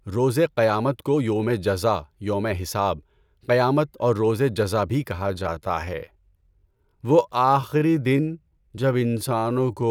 روزِ قیامت کو یوم جزا، یوم حساب، قیامت اور روزِ جزا بھی کہا جاتا ہے، وہ آخری دن جب انسانوں